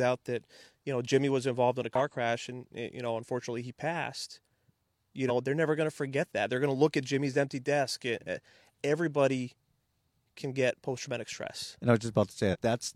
out that you know Jimmy was involved in a car crash and eh, you know unfortunately he passed, you know, they're never going to forget that. They're going to look at Jimmy's empty desk. Eh, eh, everybody can get post traumatic stress. And I was just about to say that. That's